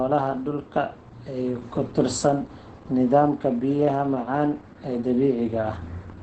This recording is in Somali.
noolaha dhulka ee ku tiirsan nidaamka biyaha macaan ee dabiiciga ah.